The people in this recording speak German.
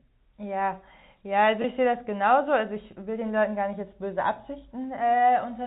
Ja, ja, also ich sehe das genauso. Also ich will den Leuten gar nicht jetzt böse Absichten äh,